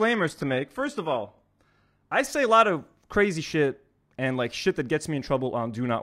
disclaimers to make. First of all, I say a lot of crazy shit and like shit that gets me in trouble on Do Not